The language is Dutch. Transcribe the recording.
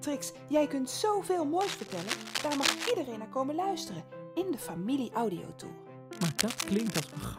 Trix, jij kunt zoveel moois vertellen. Daar mag iedereen naar komen luisteren in de familie Audio Maar dat klinkt als een